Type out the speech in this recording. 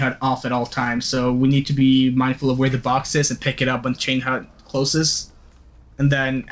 hunt off at all times. So we need to be mindful of where the box is and pick it up when chain hunt closes, and then